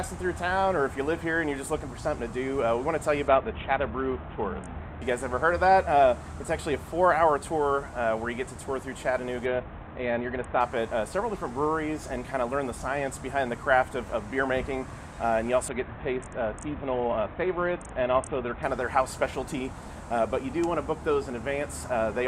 passing through town or if you live here and you're just looking for something to do, uh, we want to tell you about the Chattabrew Tours. You guys ever heard of that? Uh, it's actually a four-hour tour uh, where you get to tour through Chattanooga, and you're going to stop at uh, several different breweries and kind of learn the science behind the craft of, of beer making. Uh, and you also get to taste seasonal favorites and also they're kind of their house specialty. Uh, but you do want to book those in advance. Uh, they